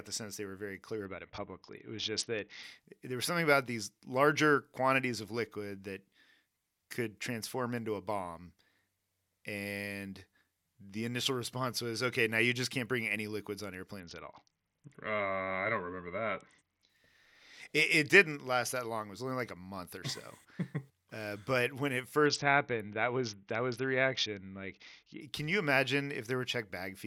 the sense they were very clear about it publicly. It was just that there was something about these larger quantities of liquid that could transform into a bomb. And the initial response was, okay, now you just can't bring any liquids on airplanes at all. Uh, I don't remember that. It, it, didn't last that long. It was only like a month or so. uh, but when it first happened, that was that was the reaction. Like, can you imagine if there were check bag